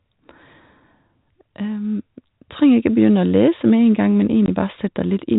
Trenger ikke begynne å lese med en gang, men egentlig bare sett deg litt inn